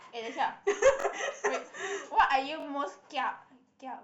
eh 等一下：deng yi xia wait what are you most kia about